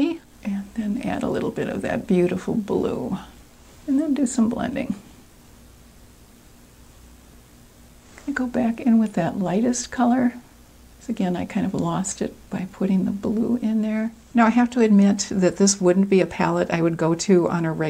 and then add a little bit of that beautiful blue, and then do some blending. I go back in with that lightest color. So again, I kind of lost it by putting the blue in there. Now I have to admit that this wouldn't be a palette I would go to on a